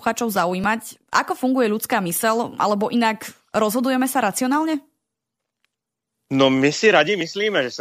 poslucháčov zaujímať. Ako funguje ľudská mysel, alebo inak rozhodujeme sa racionálne? No my si radi myslíme, že sa